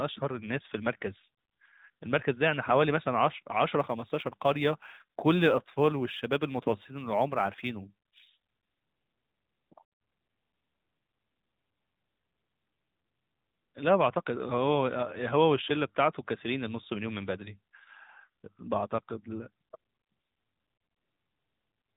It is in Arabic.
اشهر الناس في المركز المركز ده يعني حوالي مثلا 10 10 15 قريه كل الاطفال والشباب المتوسطين العمر عارفينه لا بعتقد هو هو والشله بتاعته كاسرين النص مليون من بدري بعتقد لا